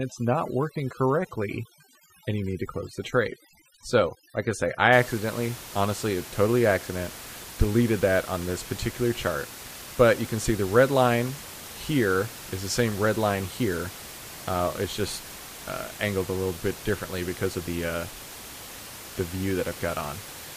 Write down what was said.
it's not working correctly and you need to close the trade. So, like I say, I accidentally, honestly, totally accident, deleted that on this particular chart. But you can see the red line here is the same red line here. Uh, it's just uh, angled a little bit differently because of the uh, the view that I've got on.